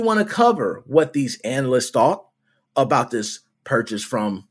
want to cover what these analysts thought about this purchase from